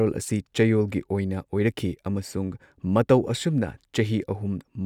ꯋꯥꯔꯣꯜ ꯑꯁꯤ ꯆꯌꯣꯜꯒꯤ ꯑꯣꯏꯅ ꯑꯣꯢꯔꯛꯈꯤ ꯑꯃꯁꯨꯡ ꯃꯇꯧ ꯑꯁꯨꯝꯅ ꯆꯍꯤ ꯑꯍꯨꯝ